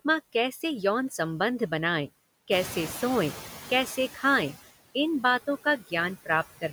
कैसे यौन संबंध बनाए, कैसे सोए, कैसे खाए इन बातो का ज्ञान प्राप्त